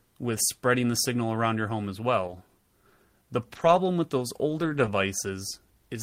with spreading the signal around your home as well. The problem with those older devices is